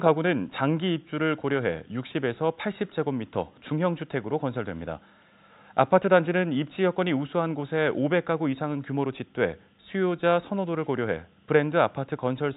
가구는 장기 입주를 고려해 60에서 80제곱미터 중형주택으로 건설됩니다. 아파트 단지는 입지 여건이 우수한 곳에 500가구 이상은 규모로 짓되 수요자 선호도를 고려해 브랜드 아파트 건설